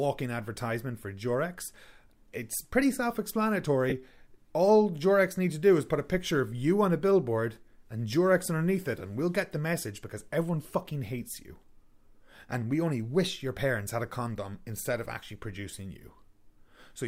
walking advertisement for Durex, it's pretty self explanatory. All Durex need to do is put a picture of you on a billboard and Durex underneath it, and we'll get the message because everyone fucking hates you. And we only wish your parents had a condom instead of actually producing you. So